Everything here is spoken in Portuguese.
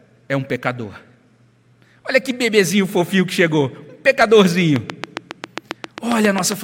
é um pecador. Olha que bebezinho fofinho que chegou, um pecadorzinho. Olha a nossa